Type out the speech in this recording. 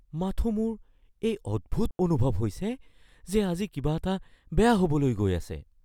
মাথোঁ মোৰ এই অদ্ভুত অনুভৱ হৈছে যে আজি কিবা এটা বেয়া হ'বলৈ গৈ আছে।